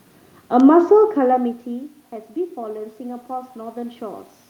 a mussel calamity has befallen Singapore's northern shores